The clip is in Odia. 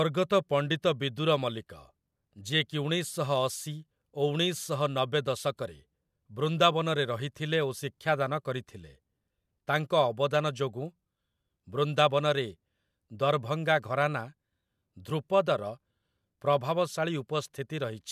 ସ୍ଵର୍ଗତ ପଣ୍ଡିତ ବିଦୁର ମଲିକ, ଯିଏ କି ଉଣେଇଶ ଶହ ଅଶି ଓ ଉଣେଇଶ ଶହ ନବେ ଦଶକରେ ବୃନ୍ଦାବନରେ ରହିଥିଲେ ଓ ଶିକ୍ଷାଦାନ କରିଥିଲେ, ତାଙ୍କ ଅବଦାନ ଯୋଗୁଁ ବୃନ୍ଦାବନରେ ଦରଭଙ୍ଗା ଘରାନା ଧ୍ରୁପଦର ପ୍ରଭାବଶାଳୀ ଉପସ୍ଥିତି ରହିଛି